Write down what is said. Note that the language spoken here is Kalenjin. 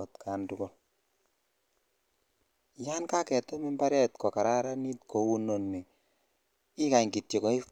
atkan tugul, yangaketem mbaret kokararanit kou ineni ikany kityo koit